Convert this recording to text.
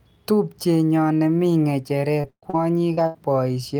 "Tupchenyon nemi ng'echeret, kwonyik ak poishek.